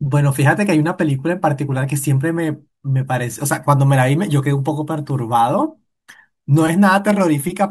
Bueno, fíjate que hay una película en particular que siempre me, me parece, o sea, cuando me la vi me- yo quedé un poco perturbado. No es nada terrorífica,